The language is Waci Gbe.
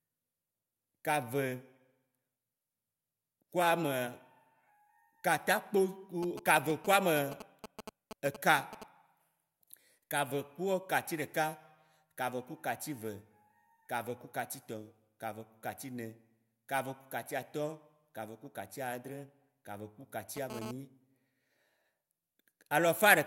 kave ku ame katakpo oh, kave ku ame eka, kave ku Kati ɖeka, kave ku kati eve, kave ku kati etɔ, kave ku kati ene, kave ku Kati atɔ̃, kave ku kati ade, kave ku kati enyi, alafa